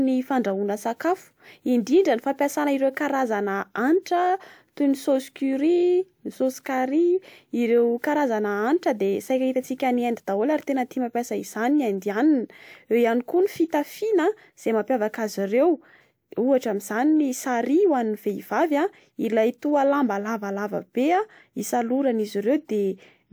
amin'ny fandrahoana sakafo, indrindra ireo fampiasana ireo karazana hanitra toy ny sauce curry, ny sauce carrie. Ireo karazana hanitra dia saika itantsika any Inde daholy ary tena tia mampiasa izany ny indiana. Eo ihany koa ny fitafiana izay mampiavaka azy ireo ohatra amin'izany ny sarï ho an'ny vehivavy, ilay toa lamba lavalava be isaloran'izy ireo. De